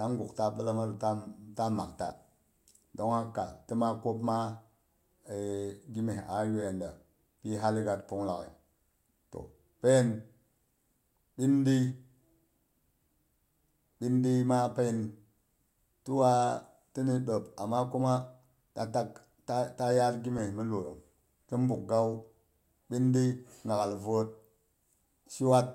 gukta bilemaru ta makta don haka tima e gimye a yoiya da pi hali gat pung laghai. Toh pen bindii bindii ma phen, tuwa tini ɗop amma kuma ta tak ta yaar gimye mi iyo yong ta nbuuk gawu, bindii nya'al vot, shuat